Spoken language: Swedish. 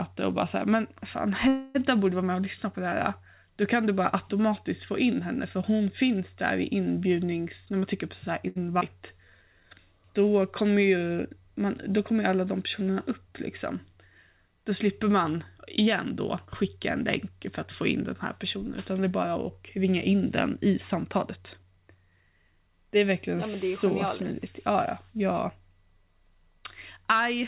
och bara så men fan Hedda borde vara med och lyssna på det här. Då kan du bara automatiskt få in henne för hon finns där i inbjudnings, när man trycker på så här invite. Då kommer ju man, då kommer alla de personerna upp liksom. Då slipper man igen då skicka en länk för att få in den här personen. Utan det är bara att ringa in den i samtalet. Det är verkligen ja, det är så smidigt. Ja, ja, ja. I